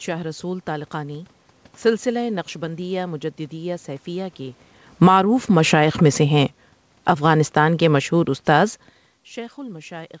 شاہ رسول طالقانی سلسلہ نقشبندیہ مجددیہ سیفیہ کے معروف مشائخ میں سے ہیں افغانستان کے مشہور استاذ ،شیخ المشاٰئخ